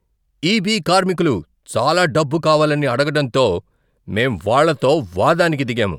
ఇబి కార్మికులు చాలా డబ్బు కావాలని అడగడంతో మేం వాళ్ళతో వాదానికి దిగాము.